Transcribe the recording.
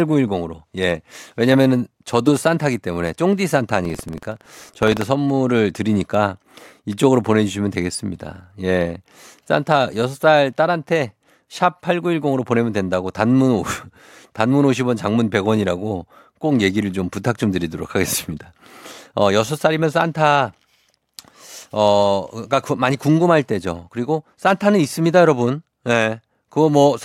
8910으로. 예. 왜냐면은 저도 산타기 때문에 쫑디 산타 아니겠습니까? 저희도 선물을 드리니까 이쪽으로 보내주시면 되겠습니다. 예. 산타 6살 딸한테 샵 8910으로 보내면 된다고 단문, 5, 단문 50원 장문 100원이라고 꼭 얘기를 좀 부탁 좀 드리도록 하겠습니다. 어, 6살이면 산타 어, 그니까 많이 궁금할 때죠. 그리고 산타는 있습니다, 여러분. 예. 그거 뭐